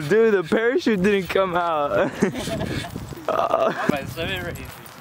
Dude, the parachute didn't come out. Uh. Right, so it